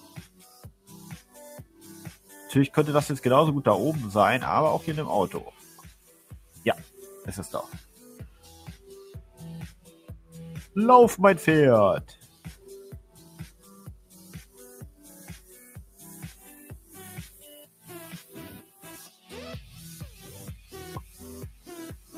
Natürlich könnte das jetzt genauso gut da oben sein, aber auch hier in dem Auto. Ja, es ist es doch. Lauf, mein Pferd!